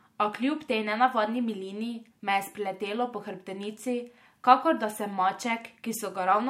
A kljub tej nenavadni milini me je spreletelo po hrbtenici, kakor da sem maček, ki so ga